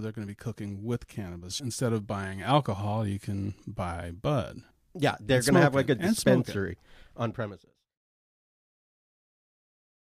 they're going to be cooking with cannabis. Instead of buying alcohol, you can buy bud. Yeah, they're going to have like a dispensary on premises. Yeah. I, I think it's probably good that they're not